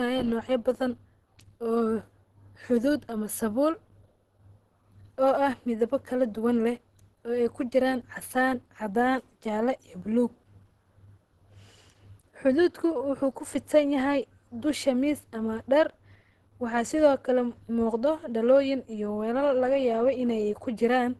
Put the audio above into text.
noocya badhan oo xudhud ama sabul oo ah midhaba kaladuwan leh oo ay kujuran casan cadaan jaala iyo blue xudhudku wuxu kufidsanyahay dusha miis ama dar. Waxa sidhokale muqda daloyiin iyo welal lagayaba inay kujiran